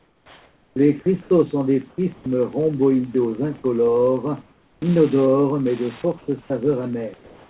Les cristaux sont des prismes rhomboïdaux incolores, inodores, mais de forte saveur amère.